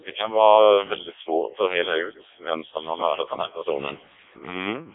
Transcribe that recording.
det kan vara väldigt svårt att reda ut vem som har mördat den här personen. Mm.